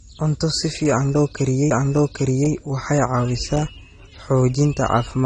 Cunto si fiican loo kariyey waxay caawisaa xoojinta caafimaadka.